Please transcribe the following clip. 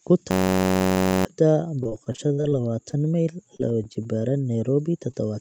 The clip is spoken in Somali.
ku tali kooxda boqoshaada labaatan mayl laba jibaaran nairobi todobaadkan